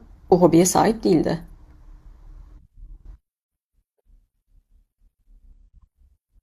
bu hobiye sahip değildi.